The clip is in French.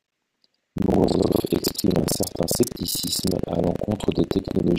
Morozov exprime un certain scepticisme à l’encontre des technologies